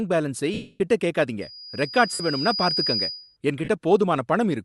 பேலன்ஸை என்கிட்ட கேக்காதீங்க. ரெகார்ட்ஸை வேணும்னா பார்த்துக்கங்க. என்கிட்ட போதுமான பணம் இருக்கு.